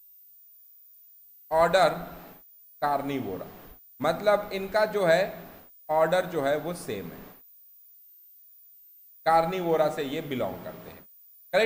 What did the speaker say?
order Carnivora मतलब इनका जो है ऑर्डर जो है वो सेम है कार्निवोरा से ये बिलोंग करते हैं